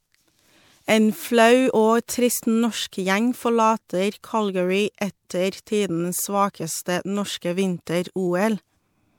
En flau og trist norsk gjeng forlater Calgary etter tidenes svakeste norske vinter-OL.